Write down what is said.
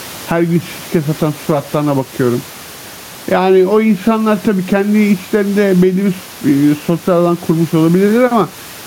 Her gün sirke satan suratlarına bakıyorum. Yani o insanlar tabii kendi içlerinde belli bir e, sosyal alan kurmuş olabilirler ama